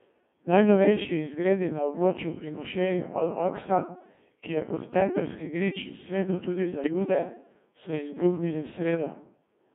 Najnovejši izgredi na območju pri mošeji Al Aksa, ki je kot Tempeljski grič sveto tudi za jude, so izbruhnili v sredo.